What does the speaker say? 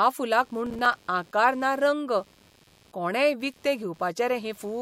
फुलाक म्हूण ना आकार ना रंग. कोणेय विकतें घेवपाचें रे हें फूल?